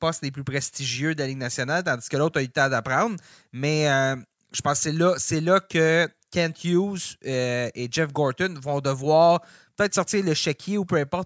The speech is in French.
postes les plus prestigieux de la Ligue nationale, tandis que l'autre a eu le temps d'apprendre. Mais je pense que c'est là, là que Kent Hughes euh, et Jeff Gorton vont devoir peut-être sortir le chéquier ou peu importe